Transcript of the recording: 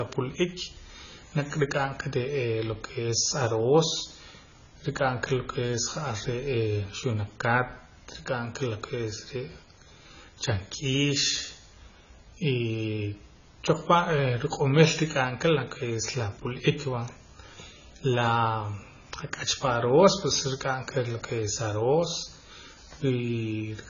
la pul'ik rik'am ka lo ke es aroos rik'a ka lo ke ja'ar lo ke es xunakat rik'am ka lo ke es re' cham k'iix y choq pa' riq'omil rik'am ka lo ke es la pul'ik la k'ach pan aroos pues rik'am ka lo ke es aroos rik'am